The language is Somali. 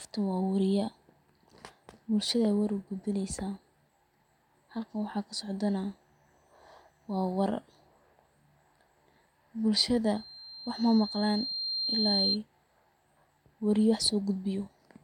Goftu wa wariya, bulshada war ugudbineysaa, xalkan waxa kasocdo naa wa war, bulshada wax mamaglan ila iyo wariya wax sogudbiyo.